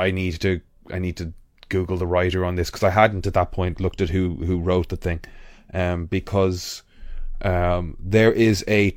I need to. I need to Google the writer on this because I hadn't at that point looked at who who wrote the thing, um, because um, there is a